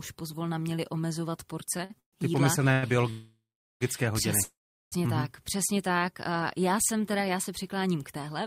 už pozvolna měli omezovat porce. Ty pomyslné biologické hodiny. Přesně mm-hmm. tak, přesně tak. Já jsem teda, já se přikláním k téhle